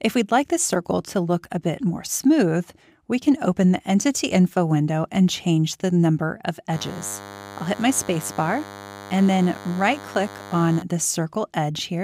If we'd like this circle to look a bit more smooth, we can open the Entity Info window and change the number of edges. I'll hit my spacebar and then right click on the circle edge here